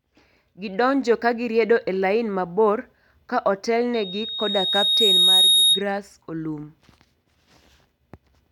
Gidonjo ka gi riedo e lain mabor ka otel ne gi koda kaptain mar gi Grass Olum.